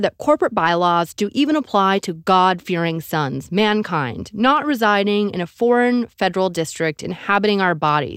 that corporate bylaws do even apply to God fearing sons, mankind, not residing in a foreign federal district inhabiting our bodies,